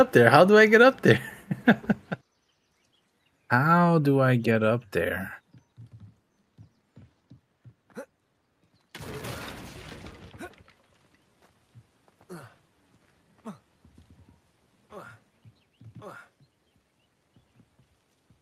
up there? How do I get up there? how do I get up there?